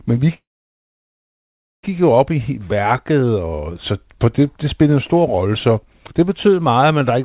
Men vi gik jo op i værket, og så på det, det spillede en stor rolle, så det betød meget, at man der ikke